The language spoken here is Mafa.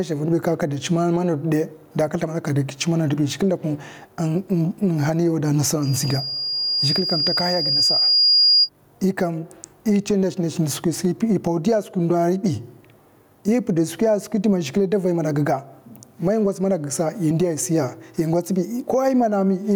zhavinbi akada tswa mana ndo dai da ka slimbada kada tswa mana ndobi zhikle dakun in hanya wuda agid nasa zhikle kam intakaya agid nasa yikam ita ndas ndasa i podiya skwi ndo ayibi i pid skwi a mama skwi man zhikle davai mana gaga man i gwats mana gagasa indiya isiya'a, igwatsbi ko imona amiya